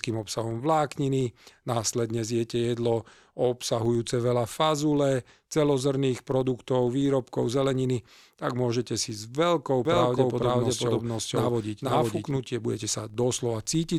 obsahom vlákniny, následne zjete jedlo obsahujúce veľa fazule, celozrných produktov, výrobkov, zeleniny, tak môžete si s veľkou pravdepodobnosťou navodiť nafúknutie, budete sa doslova cítiť